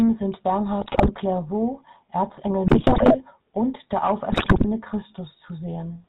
sind Bernhardt von Clairvaux, Erzengel Michael und der auferstandene Christus zu sehen.